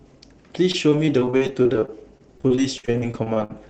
Please Show Me The Way to Police Training Command